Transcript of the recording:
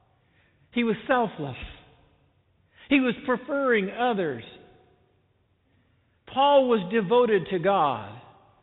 He was selfless, he was preferring others. Paul was devoted to God